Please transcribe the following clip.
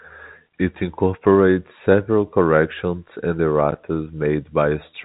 It incorporates several corrections and errata made by